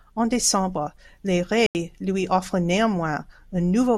En décembre, les Rays lui offrent néanmoins un nouveau